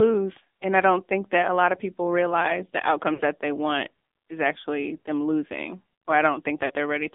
lose. And I don't think that a lot of people realize the outcomes that they want is actually them losing. Or I don't think that they're ready